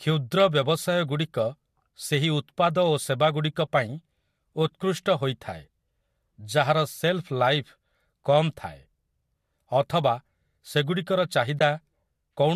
କ୍ଷୁଦ୍ର ବ୍ୟବସାୟଗୁଡ଼ିକ ସେହି ଉତ୍ପାଦ ଓ ସେବାଗୁଡ଼ିକ ପାଇଁ ଉତ୍କୃଷ୍ଟ ହୋଇଥାଏ ଯାହାର ସେଲ୍ଫ୍ ଲାଇଫ୍ କମ୍ ଥାଏ, ଅଥବା ସେଗୁଡ଼ିକର ଚାହିଦା